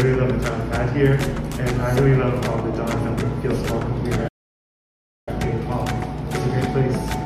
really love the time I've had here and I really love all the dogs and feels welcome here at Big Palm. It's a great place.